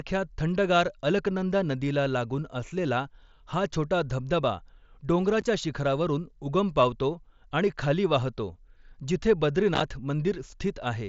थंडगार अलकनंदा नदीला लागून असलेला हा छोटा धबधबा डोंगराच्या शिखरावरून उगम पावतो आणि खाली वाहतो, जिथे बद्रीनाथ मंदिर स्थित आहे.